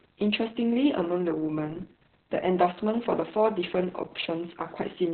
interestingly among the women the endorsement for the four different options are quite similar